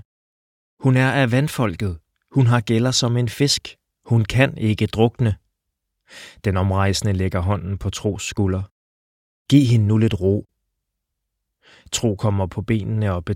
Hun er af vandfolket. Hun har gælder som en fisk. Hun kan ikke drukne. Den omrejsende lægger hånden på Tros skulder. Giv hende nu lidt ro. Tro kommer på benene og